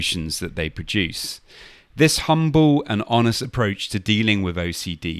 emotions that they produce. This humble and honest approach to dealing with OCD